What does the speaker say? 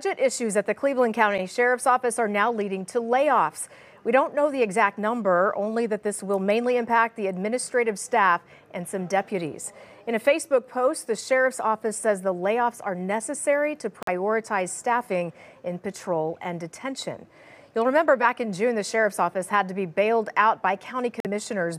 Budget issues at the Cleveland County Sheriff's Office are now leading to layoffs. We don't know the exact number, only that this will mainly impact the administrative staff and some deputies. In a Facebook post, the Sheriff's Office says the layoffs are necessary to prioritize staffing in patrol and detention. You'll remember back in June, the Sheriff's Office had to be bailed out by county commissioners